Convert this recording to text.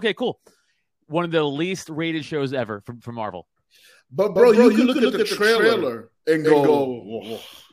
okay, cool. One of the least rated shows ever from, from Marvel. But bro, you could look at the trailer and go,